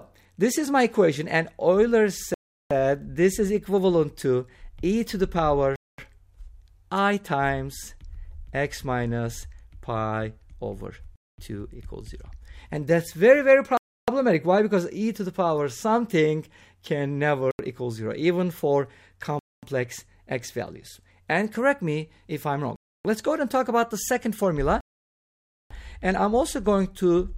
this is my equation. And Euler said this is equivalent to e to the power i times x minus pi over 2 equals 0. And that's very, very problematic. Why? Because e to the power something can never equal 0, even for complex x values. And correct me if I'm wrong. Let's go ahead and talk about the second formula. And I'm also going to,